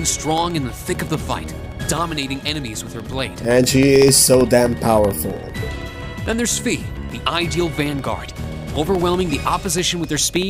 strong in the thick of the fight, dominating enemies with her blade. And she is so damn powerful. Then there's Fie, the ideal vanguard overwhelming the opposition with their speed